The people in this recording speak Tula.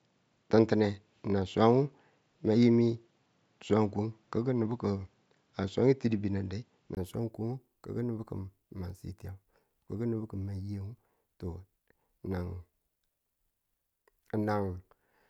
tintine nan swang ma yimwi swang kum ki̱ku nubu ki̱ mar sitiyan ki̱ku nubu ki̱ mar yeang to nang nang